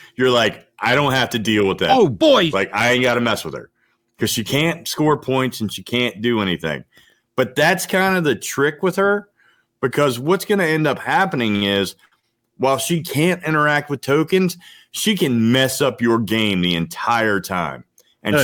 you're like, I don't have to deal with that. Oh boy. Like I ain't gotta mess with her. Because she can't score points and she can't do anything. But that's kind of the trick with her. Because what's gonna end up happening is while she can't interact with tokens, she can mess up your game the entire time. And oh,